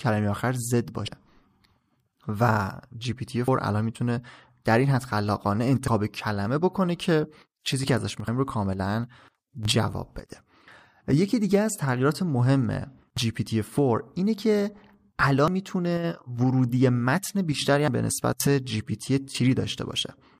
کلمه آخر Z باشه و GPT 4 الان میتونه در این حد خلاقانه انتخاب کلمه بکنه که چیزی که ازش میخوایم رو کاملا جواب بده یکی دیگه از تغییرات مهم GPT 4 اینه که الان میتونه ورودی متن بیشتری هم به نسبت جی پی تی تیری داشته باشه